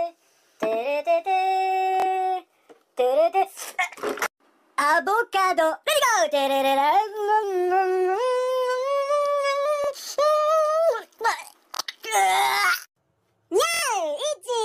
テレテテテレテアボカドレゴテレレランにゃん123あり